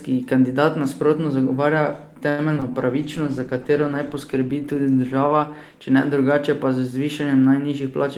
kandidat nasprotno zagovarja temeljno pravičnost, za katero naj poskrbi tudi država, če ne drugače, pa z zvišanjem najnižjih plač